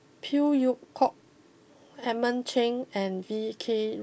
Phey Yew Kok Edmund Cheng and V K